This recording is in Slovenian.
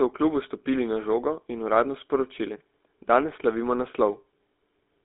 v klubu "stopili na žogo" in uradno sporočili: "Danes slavimo naslov.